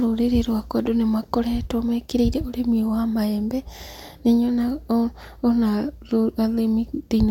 rũrĩrĩ rwakwa andũ nĩ makoretwo mekĩrĩire ũrĩmi wa maembe. Nĩnyonaga ona arĩmi thĩiniĩ